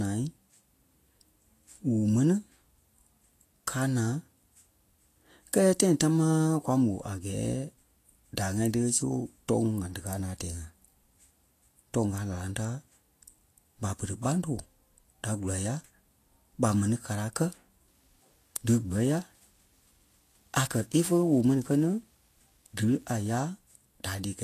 naa woo-mɛni kaa naa kɛɛ tãi támaa kwa mó a gɛɛ daa-ŋai ti su tɔ̂ŋ ŋai díkaa naa a tɛɛ-ŋa. Tɔ̂ŋ kaa lalaŋ-ta ɓa pere kpaaŋ tòo da kula ya, ɓa mɛni kala kɛ̀ dí kpɛ́ ya a kɛ̀ ífe woo-mɛni kɛ ni dí lí a ya daa lii